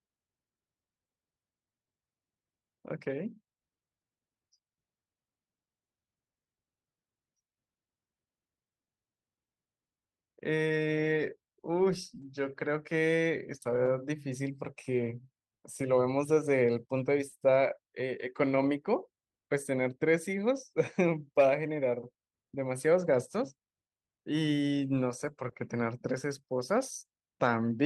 Ok. Eh, uy, yo creo que está difícil porque si lo vemos desde el punto de vista eh, económico, pues tener tres hijos va a generar demasiados gastos. Y no sé, porque tener tres esposas